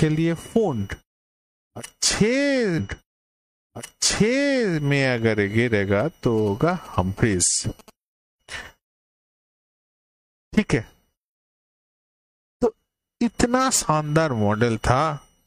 के लिए फोन छ में अगर गिरेगा तो होगा हम्फ्रीज ठीक है इतना शानदार मॉडल था